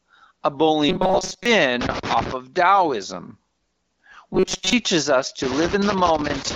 a bowling ball spin off of Taoism, which teaches us to live in the moment